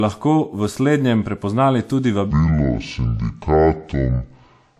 lahko v slednjem prepoznali tudi vabilo sindikatom